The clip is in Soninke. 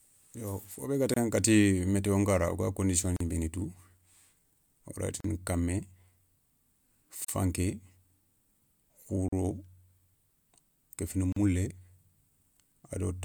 Yo fo bé ga taηana katti meteo nkara woga condition ni beeni tou, woraytini kammé, fanké, khouro, kefini moulé ado